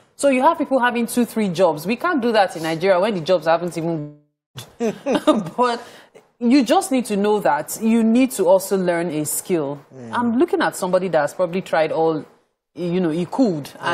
so you have people having two, three jobs. We can't do that in Nigeria when the jobs haven't even but you just need to know that you need to also learn a skill. I'm looking at somebody that's probably tried all, you know, he could,